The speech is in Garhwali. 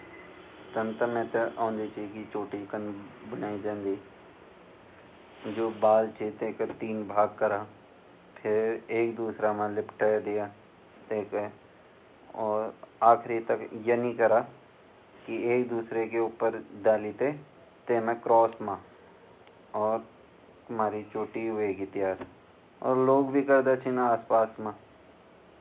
हों बालू चोटी बडोंद ता मेते भोत अछि औंदी वन ता मिन ज़्यादा चोटी नि बनाई पर जन बाल पकन अर वेमा हम बालू ते तीन बारे बार हिस्सा मा बाँट दयान्दा तब योक तरफा उठौंदा तब दूसरी तरफ बे यथ कना तब बीचे तरफ बे माथि निकना अर इनि अगिन-पीछिन अगिन-पीछिन वेटे रन ,फिर हमा आसपास भी लोग भोत अछि चोटी बड़ोदा ता उ चोटी बहोत सुन्दर लगन बड़ेते।